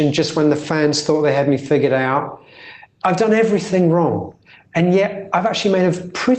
just when the fans thought they had me figured out. I've done everything wrong, and yet I've actually made a pretty